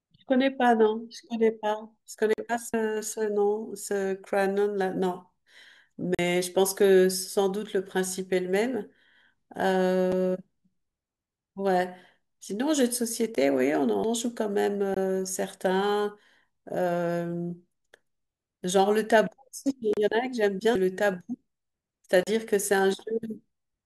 je connais pas, non, je connais pas, je connais pas ce, ce nom, ce Cranon là, non. Mais je pense que sans doute le principe est le même. Euh, ouais. Sinon, jeux de société, oui, on en, on en joue quand même euh, certains. Euh, Genre le tabou, aussi, il y en a un que j'aime bien, le tabou. C'est-à-dire que c'est un jeu,